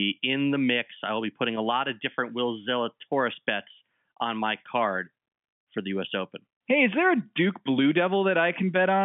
in the mix. I will be putting a lot of different Will Zalatoris bets on my card for the U.S. Open. Hey, is there a Duke Blue Devil that I can bet